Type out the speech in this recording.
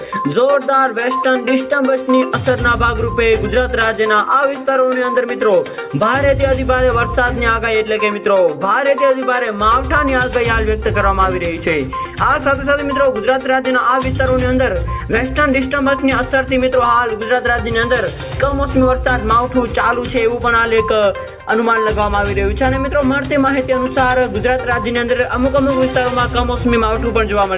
જોરદાર વેસ્ટર્ન ડિસ્ટર્બન્સની અસરના ભાગરૂપે ગુજરાત રાજ્યના આ વિસ્તારોની અંદર મિત્રો ભારેથી અતિભારે વરસાદની આગાહી એટલે કે મિત્રો ભારેથી અતિભારે માવઠાની આગાહી હાલ વ્યક્ત કરવામાં આવી રહી છે આ સાથે સાથે મિત્રો ગુજરાત રાજ્યના આ વિસ્તારોની અંદર વેસ્ટર્ન ડિસ્ટર્બન્સની અસરથી મિત્રો હાલ ગુજરાત રાજ્યની અંદર કમોસમી વરસાદ માવઠું ચાલુ છે એવું પણ હાલ એક અનુમાન લગાવવામાં આવી રહ્યું છે અને મિત્રો મળતી માહિતી અનુસાર ગુજરાત રાજ્યની અંદર અમુક અમુક વિસ્તારોમાં કમોસમી માવઠું પણ જોવા